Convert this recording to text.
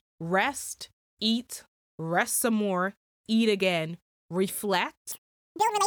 rest, eat, rest some more, eat again, reflect, build